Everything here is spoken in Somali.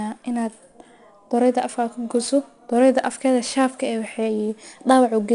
dhorada, afkeeda ku qoyso. Afkeeda waa (sharp). Waxa dhaawac u